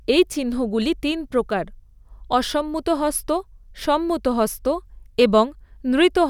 এই চিহ্নগুলি তিন প্রকার, অসম্যুত হস্ত, সম্যুত হস্ত এবং নৃত